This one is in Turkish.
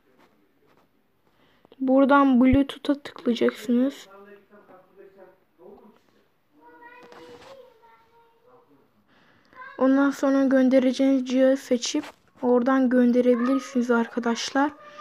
Buradan Bluetooth'a tıklayacaksınız. Ondan sonra göndereceğiniz cihazı seçip oradan gönderebilirsiniz arkadaşlar.